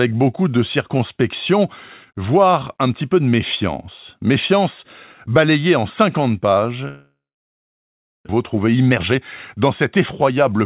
avec beaucoup de circonspection, voire un petit peu de méfiance. Méfiance balayée en 50 pages, nouveau trouvé immergé dans cet effroyable